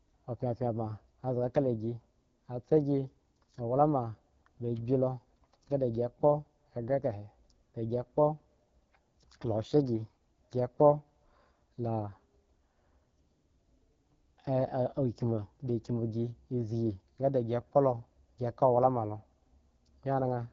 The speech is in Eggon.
apyanpyan bma azaga kala gi atsa gi owlama ba agbi lo nga na da gi kpo eghro kale dagi kpo la oshye gi, gi kpo la-eh- eh ekm u da ekmmu gi izgi nga dagi kpo lo gi k owlama lo bmi naŋ